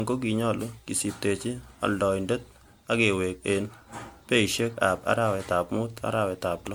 ko kinyolu kisibtechi oldoindet ak kewek en beishek ab arawetab mut-arawetab